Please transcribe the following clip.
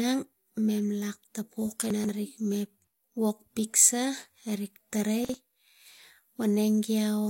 lak tapuk eni ra wog piksa rik tarai woneng gi a